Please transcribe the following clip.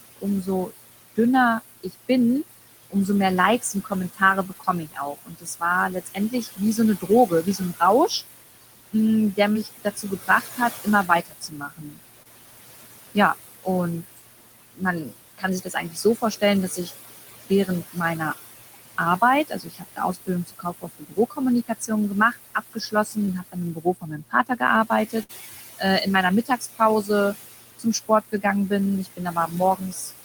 umso dünner ich bin, umso mehr Likes und Kommentare bekomme ich auch. Und das war letztendlich wie so eine Droge, wie so ein Rausch, mm, der mich dazu gebracht hat, immer weiterzumachen. Ja, und man kann sich das eigentlich so vorstellen, dass ich während meiner Arbeit. Also ich habe eine Ausbildung zur Kauffrau für Bürokommunikation gemacht, abgeschlossen und habe dann im Büro von meinem Vater gearbeitet. Äh, in meiner Mittagspause zum Sport gegangen bin. Ich bin aber morgens schon